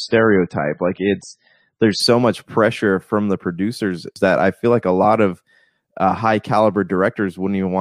stereotype. Like it's there's so much pressure from the producers that I feel like a lot of uh, high caliber directors wouldn't even want